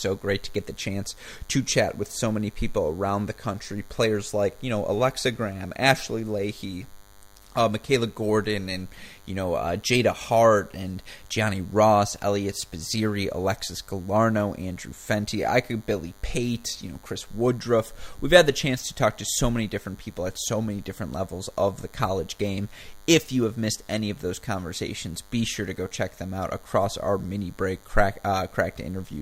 so great to get the chance to chat with so many people around the country, players like, you know, Alexa Graham, Ashley Lahey uh, Michaela Gordon and you know uh, Jada Hart and Gianni Ross, Elliot Spizzirri, Alexis Galarneau, Andrew Fenty, I could Billy Pate, you know Chris Woodruff. We've had the chance to talk to so many different people at so many different levels of the college game if you have missed any of those conversations, be sure to go check them out across our mini break, crack, uh, cracked interviews,